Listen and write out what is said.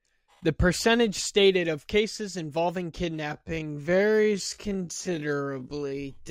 The percentage stated of cases involving kidnapping varies considerably,